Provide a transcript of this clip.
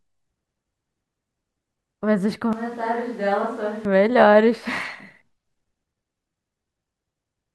Mas os comentários dela são os melhores.